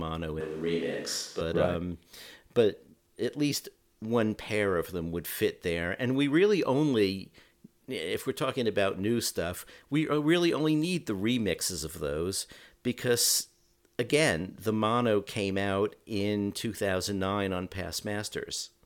mono and the remix. But right. um, but at least one pair of them would fit there. And we really only if we're talking about new stuff, we uh, really only need the remixes of those because, again, the mono came out in 2009 on Past Masters.